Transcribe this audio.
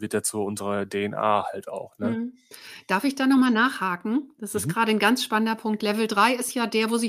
wird er zu unserer DNA halt auch. Ne? Mhm. Darf ich da nochmal nachhaken? Das ist mhm. gerade ein ganz spannender Punkt. Level 3 ist ja der, wo sich